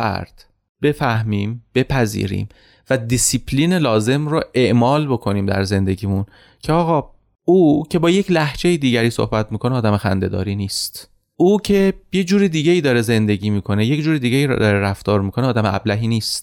فرد بفهمیم بپذیریم و دیسیپلین لازم رو اعمال بکنیم در زندگیمون که آقا او که با یک لحجه دیگری صحبت میکنه آدم داری نیست او که یه جور دیگه ای داره زندگی میکنه یک جور دیگه ای داره رفتار میکنه آدم ابلهی نیست